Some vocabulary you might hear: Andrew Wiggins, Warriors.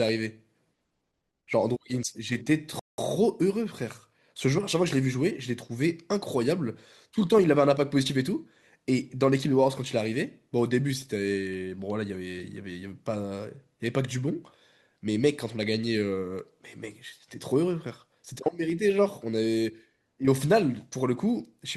est arrivé. Genre Andrew Wiggins, j'étais trop heureux, frère. Ce joueur, chaque fois que je l'ai vu jouer, je l'ai trouvé incroyable. Tout le temps, il avait un impact positif et tout. Et dans l'équipe de Warriors, quand il est arrivé, bon, au début, c'était. Bon, voilà, il y avait, il y avait, il y avait pas... il y avait pas que du bon. Mais mec, quand on a gagné. euh, Mais mec, j'étais trop heureux, frère. C'était en mérité, genre. On avait... Et au final, pour le coup, je sais